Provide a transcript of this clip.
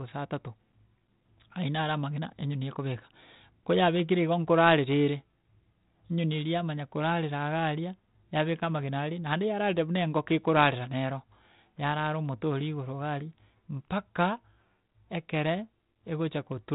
gose atato aywo naro amagena enyoni ekobeka. Ko yabekire igo nkorarera ere, enyoni eri yamanya korarera ga aria, yabeka amagena are naende yararera buna engoko ekorarera nero, yarara omote oria igoro iga aria, mpaka ekere egocha koturaki